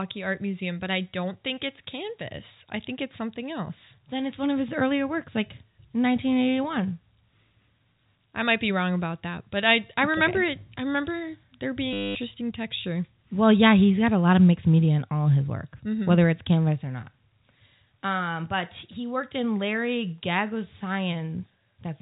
Art Museum, but I don't think it's canvas. I think it's something else. Then it's one of his earlier works, like 1981. I might be wrong about that, but I I remember okay. it. I remember there being interesting texture. Well, yeah, he's got a lot of mixed media in all his work, mm-hmm. whether it's canvas or not. Um, but he worked in Larry Gagosian's. That's